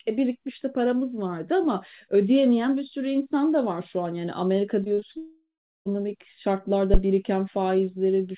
E, birikmiş de paramız vardı ama ödeyemeyen bir sürü insan da var şu an. Yani Amerika diyorsun ekonomik şartlarda biriken faizleri